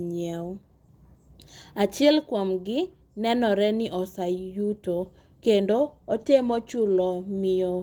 nyiew. Achiel kuomgi nenore ni oseyuto kendo otemo chulo miyo